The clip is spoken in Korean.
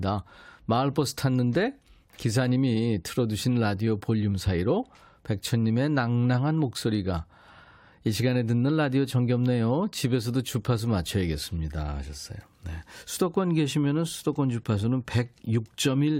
마을버스 탔는데 기사님이 틀어두신 라디오 볼륨 사이로 백천님의 낭낭한 목소리가 이 시간에 듣는 라디오 정겹네요. 집에서도 주파수 맞춰야겠습니다. 하셨어요. 네. 수도권 계시면은 수도권 주파수는 106.1MHz로